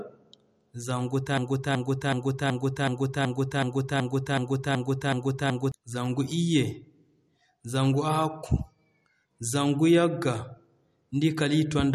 zangu zangu iyye, zangu hakku, zangu yagga, nidi kala ir to